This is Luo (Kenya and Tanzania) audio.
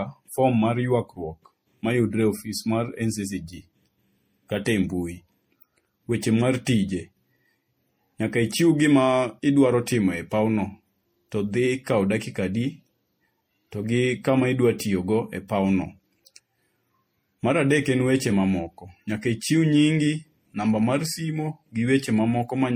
fom mar yuagruok mayudre e ofis mar NCC kata e mbui, weche mar tije nyaka ichiw gima idwaro timo e pawno, to dhi kawo dakika adi, to gi kama idwa tiyogo e pawno, Mar adek en weche mamoko nyaka ichiw nyingi, namba mar simo gi weche mamoko